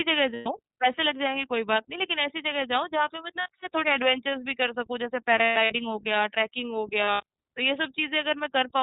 जगह जाओ पैसे लग जाएंगे कोई बात नहीं लेकिन ऐसी जगह जाओ जहाँ पे मतलब से थोड़े एडवेंचर्स भी कर सको जैसे पैराग्लाइडिंग हो गया ट्रैकिंग हो गया तो ये सब चीजें अगर मैं कर